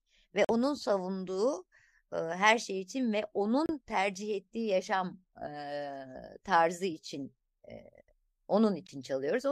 ve onun savunduğu e, her şey için ve onun tercih ettiği yaşam e, tarzı için e, onun için çalıyoruz.